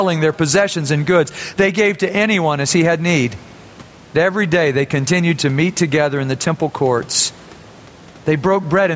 their possessions and goods. They gave to anyone as he had need. And every day they continued to meet together in the temple courts. They broke bread in